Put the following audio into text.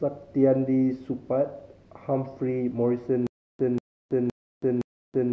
Saktiandi Supaat Humphrey Morrison